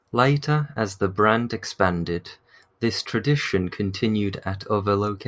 Later, as the brand expanded, this tradition continued at other